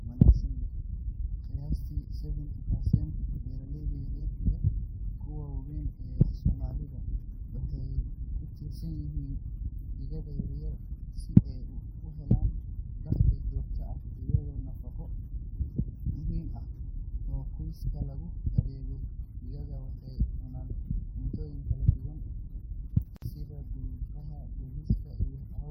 wanaagsan leh. Qiyaastii seventy percent beeralayda yaryar iyo kuwa waaweyn ee Soomaaliya waxay ku tiirsan yihiin digaaga yar yar si ay u helaan dakhli joogto ah iyo nafaqo muhiim ah oo qoysaska loogu adeego. Digaagaasi waxay cunaan cuntooyin kala duwan sida hadhuudhka, bariiska, iyo